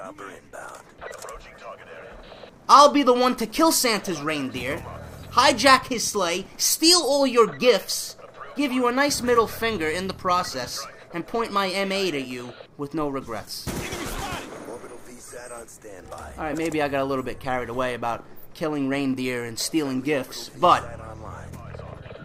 I'll be the one to kill Santa's reindeer, hijack his sleigh, steal all your gifts, give you a nice middle finger in the process, and point my M8 at you with no regrets. Alright, maybe I got a little bit carried away about killing reindeer and stealing gifts, but